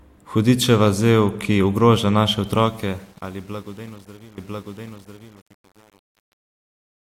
Hudičeva zel, ki ogroža naše otroke, ali blagodejno zdravilo, ki pozdravi vse bolezni?